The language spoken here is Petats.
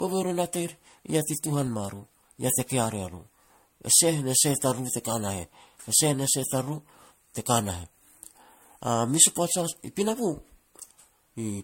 Kova ru nateir ya ti tuhan ma ru, ya te kia ria ru, e seh ne seh tariru teka na heh, e seh ne seh tariru teka na heh. Mes u poaj has, i pinapo, i